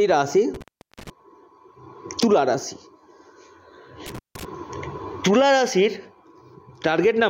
রাশি তুলা রাশি তুলা রাশির টার্গেট